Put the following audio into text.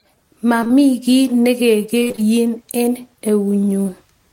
Mami kei nekekeryin eng nyu